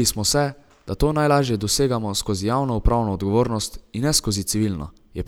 smo se, da to najlažje dosegamo skozi javno upravno odgovornost, in ne skozi civilno, je